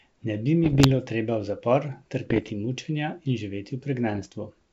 Ne bi mi bilo treba v zapor, trpeti mučenja in živeti v pregnanstvu.